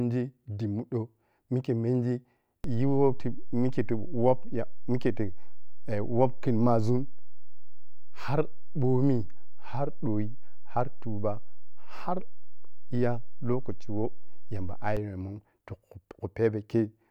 mengi ɓimmo ɓo mikhe mengi yu hoti mikhe ti wobya mikheti eh wob khini masun har ɓomi har doyi har tuba har ya lokaci weh yamba ciyenamun to khu pebekhe